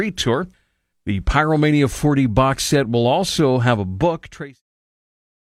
tour. The Pyromania 40 box set will also have a book tracing the album's